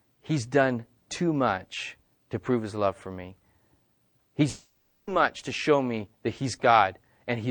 he's done too much to prove his love for me. He's much to show me that he's God and he's